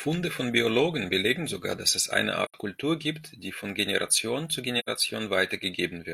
Funde von Biologen belegen sogar, dass es eine Art Kultur gibt, die von Generation zu Generation weitergegeben wird.